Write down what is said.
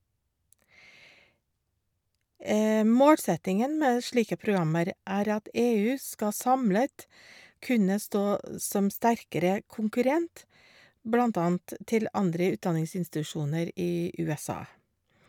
Målsettingen med slike programmer er at EU skal samlet kunne stå som sterkere konkurrent blant annet til andre utdanningsinstitusjoner i USA